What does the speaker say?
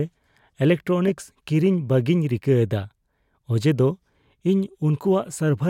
electronics ᱠᱤᱨᱤᱧ ᱵᱟᱹᱜᱤᱧ ᱨᱤᱠᱟᱹ ᱮᱫᱟ ᱚᱡᱮᱫᱚ ᱤᱧ ᱩᱱᱠᱚᱣᱟᱜ ᱥᱟᱨᱵᱷᱟᱨ